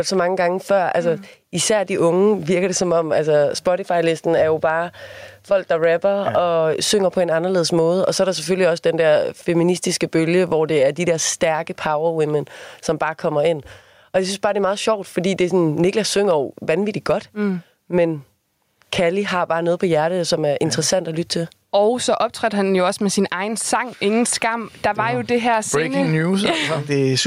så mange gange før. Altså, mm. Især de unge virker det som om, altså Spotify-listen er jo bare folk, der rapper ja. og synger på en anderledes måde. Og så er der selvfølgelig også den der feministiske bølge, hvor det er de der stærke power women, som bare kommer ind. Og jeg synes bare, det er meget sjovt, fordi det er sådan, Niklas synger jo vanvittigt godt, mm. men Callie har bare noget på hjertet, som er interessant at lytte til. Og så optrådte han jo også med sin egen sang, Ingen Skam. Der var ja. jo det her scene. Breaking news, altså. det er